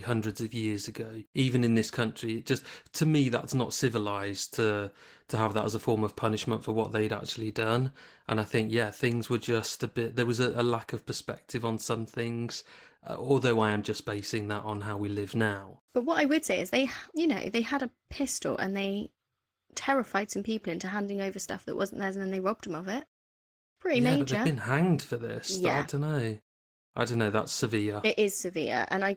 hundreds of years ago? Even in this country, it just to me that's not civilized to to have that as a form of punishment for what they'd actually done. And I think yeah, things were just a bit. There was a, a lack of perspective on some things. Uh, although I am just basing that on how we live now. But what I would say is they, you know, they had a pistol and they terrified some people into handing over stuff that wasn't theirs, and then they robbed them of it pretty yeah, major. But they've been hanged for this. Yeah. I don't know. I don't know, that's severe. It is severe. And I